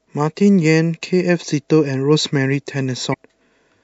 Martin Yan K F Seetoh and Rosemary Tessensohn